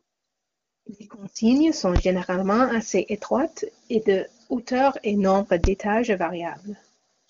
Les consignes sont généralement assez étroites et de hauteurs et nombre d'étages variables.